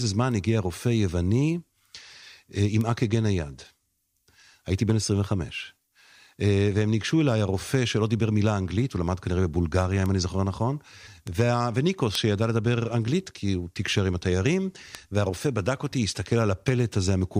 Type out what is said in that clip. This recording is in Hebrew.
זמן הגיע רופא יווני עם אק"ג נייד. הייתי בן 25. והם ניגשו אליי, הרופא שלא דיבר מילה אנגלית, הוא למד כנראה בבולגריה, אם אני זוכר נכון, וה... וניקוס שידע לדבר אנגלית, כי הוא תקשר עם התיירים, והרופא בדק אותי, הסתכל על הפלט הזה המקומט